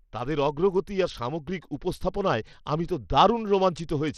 তাদের অগ্রগতি আর সামগ্রিক উপস্থাপনায় আমি তো দারুণ রোমাঞ্চিত